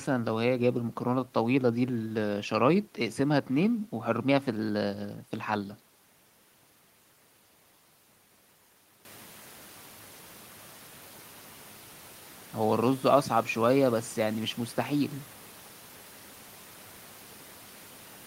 مثلا لو هي جايب المكرونة الطويلة دي الشرايط اقسمها اتنين وحرميها في ال- في الحلة هو الرز أصعب شوية بس يعني مش مستحيل